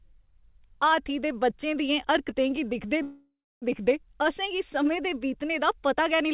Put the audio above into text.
हाथी दे बच्चे दियें हरकतें गी दिखदे दिखदे असें गी समें दे बीतने दा पता गै निं